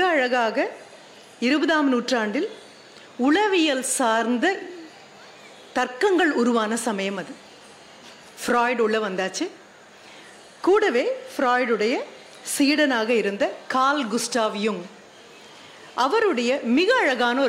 அழகாக இருபதாம் நூற்றாண்டில் உளவியல் சார்ந்த தர்க்கங்கள் உருவான சமயம் அது ஃப்ராய்டு உள்ளே வந்தாச்சு கூடவே ஃப்ராய்டுடைய சீடனாக இருந்த கால் குஸ்டாவ் யுங் அவருடைய மிக அழகான